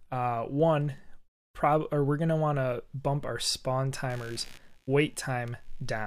uh, one, prob or we're gonna want to bump our spawn timers wait time down.